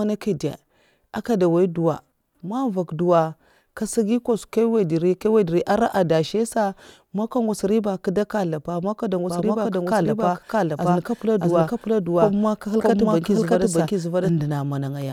nkè dè mwai duwa; man mvak duwa sa kasagi kwasukw' nkè ngwad nri nkè ngwad nri n'ara adashè sa man'nka nguts nriba kè dè kaldapa azuna ka mpul duwa kwob man ka dè nhal kad ntè banki zubarar sa n'nduna man ngaya